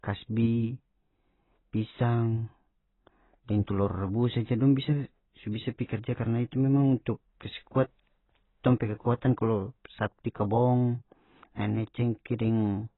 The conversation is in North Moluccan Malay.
kasbi pisang deng telor rebus saja dong bisa su bisa pig karja karna itu memang untuk kase kuat tong pe kekuatan kalo saat pi kabong nae-nae cengke deng